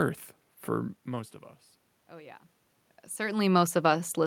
Earth for most of us. Oh, yeah. Certainly most of us